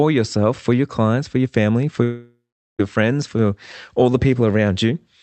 yourself for your clients for your family for your friends for all the people around you